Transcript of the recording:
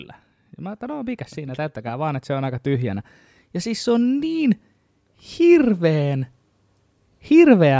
Ja mä että no mikä siinä, täyttäkää vaan, että se on aika tyhjänä. Ja siis se on niin hirveen hirveältä